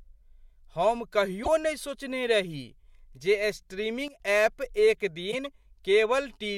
हम कहियो नहि सोचने रही जे स्ट्रीमिंग ऐप एक दिन केबल